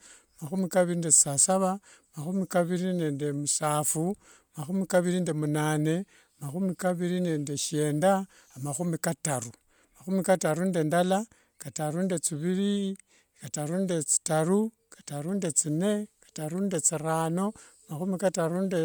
makhumi kaviri nende thisasasava makhumi kaviri nende musaphu, makhumi kaviri nde munane makhumi kaviri nende shienda amakhumi kataru. makhumi kataru nde ndala, kataru nde thiviri kataru nde thitaru kataru nde thine kataru